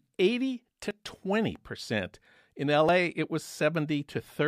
80 to 20%. In LA, it was 70 to